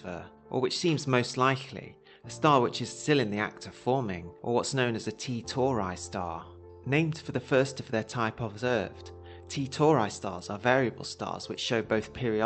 or which seems most likely, a star which is still in the act of forming, or what's known as a T Tauri star. Named for the first of their type observed, T Tauri stars are variable stars which show both periodic